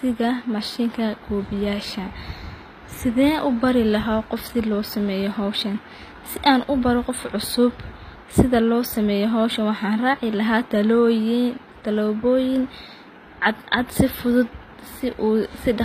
si aan ubaro qof cusub waxaan raaci lahaa talooyin iyo tilaboyin cadcad si si